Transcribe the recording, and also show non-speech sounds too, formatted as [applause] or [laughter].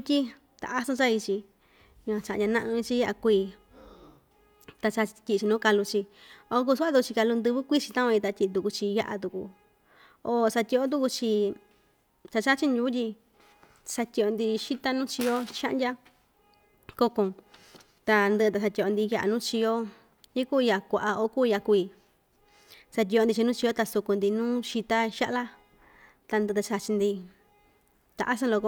ndutyi ta asɨn chai‑chi yukuan chaꞌa ña ñaꞌnu‑chi yaꞌa kui [noise] ta chach tyiꞌi‑chi nuu kalu chi o kuu suvaꞌa tuku‑chi kalu ndɨvɨ kui‑chin takua‑ñi ta tyiꞌi tuku‑chi yaꞌa tuku o [noise] satyiꞌi‑yo tuku‑chi cha chachi ndyuꞌu tyi satyiꞌi‑yo‑ndi xita nuu chio [noise] xaꞌa‑ndya kokon ta nandɨꞌɨ ta satyiꞌyondi yaꞌa nuu chio ikuu yaꞌa kuaꞌa oo ikuu yaꞌa kui satyiꞌyo‑ndi chiꞌin nuu chio ta suku‑ndi nuu xita xaꞌla tandɨꞌɨ ta chachi‑ndi ta asɨn loko